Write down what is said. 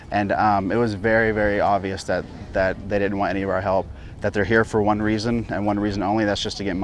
and um, it was very, very obvious that, that they didn't want any of our help that they're here for one reason and one reason only, that's just to get